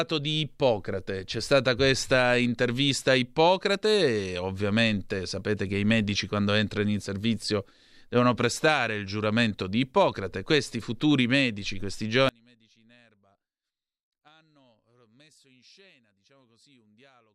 di Ippocrate, c'è stata questa intervista a Ippocrate e ovviamente sapete che i medici quando entrano in servizio devono prestare il giuramento di Ippocrate. Questi futuri medici, questi giovani medici in erba hanno messo in scena, diciamo così, un dialogo